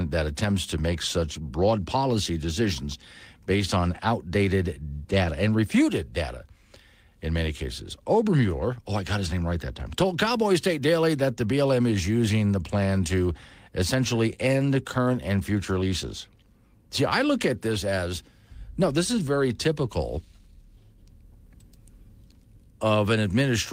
that attempts to make such broad policy decisions based on outdated data and refuted data in many cases. Obermueller, oh, I got his name right that time, told Cowboy State Daily that the BLM is using the plan to essentially end current and future leases. See, I look at this as no, this is very typical of an